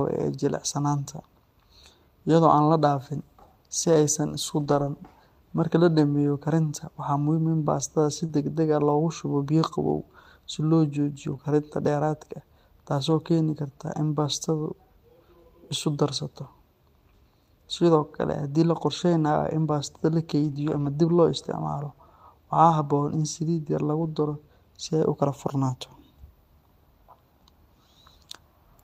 ee jilicsanaanta, iyadoo aan la dhaafin si aysan isu darsan. Marka la dhammeeyo karinta, waa muhiim in bastada si degdeg ah loogu shubo biyo qabow si loo joojiyo karinta dheeraadka ah taasoo keeni karta in bastadu isu darsato. Sidoo kale, haddii la qorsheynayo in bastada la keydiyo ama dib loo isticmaalo, waxaa habboon in saliid yar lagu daro si ay u kala furnaato.